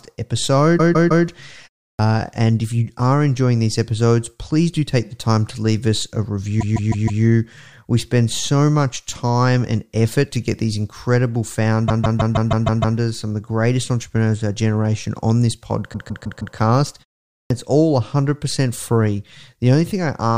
episode. Uh, and if you are enjoying these episodes, please do take the time to leave us a review. We spend so much time and effort to get these incredible founders, some of the greatest entrepreneurs of our generation, on this podcast, it's all 100% free. The only thing I